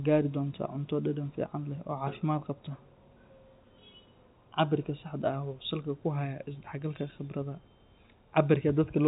gaari doontaa cunto dhadhan fiican leh oo caafimaad qabta. Cabbirka saxda ah wuxuu salka ku hayaa isdhexgalka khibradda, cabbirka dadka